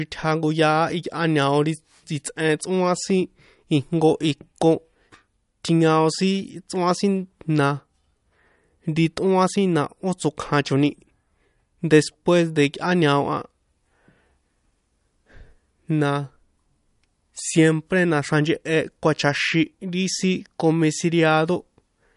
tsoxitja jnko yaá iyꞌá ñao ri itsꞌen tsꞌóan sin ri ijnko iko tjinkaon sin tsꞌóan sin na ri tꞌoán sin ó tsokjachoni despue de yꞌá ñao a, na siempre na xranchehe kuachaxín ri sin comisiriado